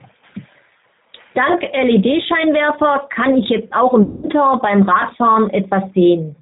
Dank LED-Scheinwerfer kann ich jetzt auch im Winter beim Radfahren etwas sehen.